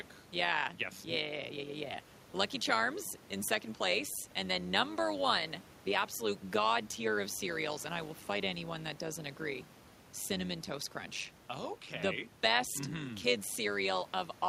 Yeah. Yes. Yeah, yeah, yeah, yeah. Lucky Charms in second place. And then number one, the absolute god tier of cereals. And I will fight anyone that doesn't agree Cinnamon Toast Crunch. Okay. The best mm-hmm. kid cereal of